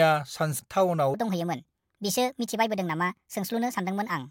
सानस्त्रियासो थावनाव दंहैयोमोन बिसो मिथिबायबोदों नामा सोंस्लुनो सान्दोंमोन आं